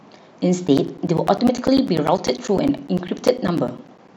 instead they will automatically be routed through an encrypted number